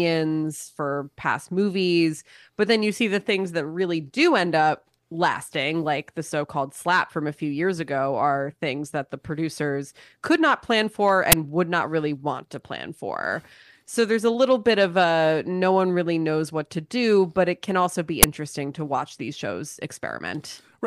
reunions, for past movies. But then you see the things that really do end up lasting, like the so called slap from a few years ago, are things that the producers could not plan for and would not really want to plan for. So there's a little bit of a no one really knows what to do, but it can also be interesting to watch these shows experiment.